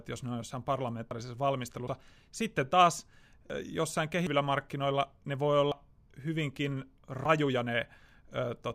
että jos ne on jossain parlamentaarisessa valmistelussa. Sitten taas eh, jossain kehittyvillä markkinoilla ne voi olla hyvinkin rajuja ne ö,